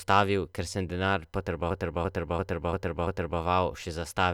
ustavil, ker sem denar potreboval še za stave